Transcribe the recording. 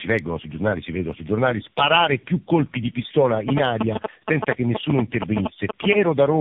leggono sui giornali, si vedono sui giornali, sparare più colpi di pistola in aria senza che nessuno intervenisse. Piero da Roma